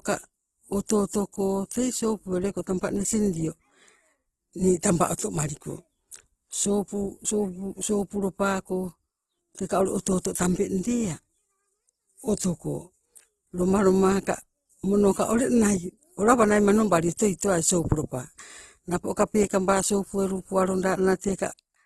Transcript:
oto otoko tei soupue tamba nesingdio nii tamba otomaliko, soupu sopu lopako teka ule oto oto tambeng dea otoko, lomaloma ka, monoka uleng nai olowa nai manobali otoi towai sopu lopa. Napoka peekaba sopue lupualonala teka